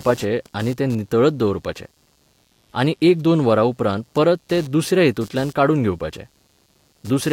आनी तें नितळत दवरपाचे. आनी एक दोन वरां उपरांत परत ते दुसऱ्या हेतूंतल्यान काडून घेवपाचे. दुसऱ्या